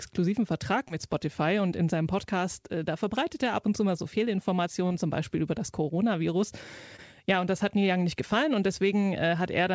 exklusiven Vertrag mit Spotify und in seinem Podcast, äh, da verbreitet er ab und zu mal so Fehlinformationen, zum Beispiel über das Coronavirus. Ja, und das hat Neil Young nicht gefallen und deswegen äh, hat er